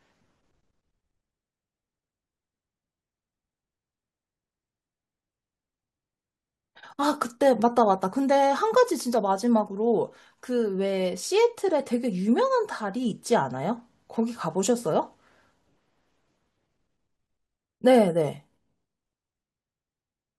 아, 그때 맞다, 맞다. 근데 한 가지 진짜 마지막으로 그 왜 시애틀에 되게 유명한 달이 있지 않아요? 거기 가보셨어요? 네, 네.